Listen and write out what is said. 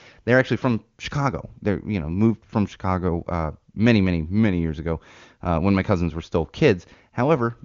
they're actually from chicago they're you know moved from chicago uh, many many many years ago uh, when my cousins were still kids however